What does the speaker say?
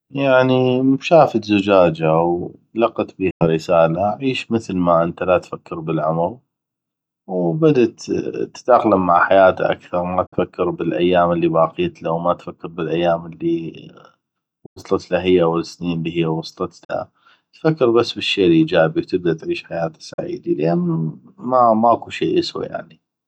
يعني شافت زجاجه ولقت بيها رساله عيش مثل ما انته لا تفكر بالعمغ وبدت تتاقلم مع حياته اكثغ وما تفكر بالايام اللي بقيتله وما تفكر بالايام اللي وصلتله هيه وبالسنين الوصلتله تفكر بس بالشي الايجابي وتبدا تعيش حياته سعيدي لان ماكو شي يسوى يعني